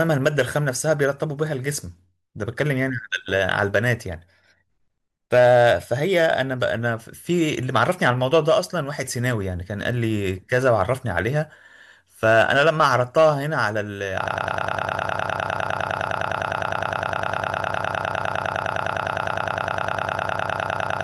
المادة الخام نفسها بيرطبوا بيها الجسم ده بتكلم يعني على ال- على البنات يعني ف... فهي انا ب... انا في اللي معرفني على الموضوع ده اصلا واحد سيناوي يعني كان قال لي كذا وعرفني عليها فانا لما عرضتها هنا على ال...